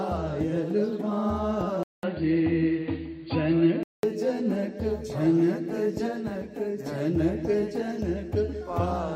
पायल बाजे जनक जनक जनक जनक जनक जनक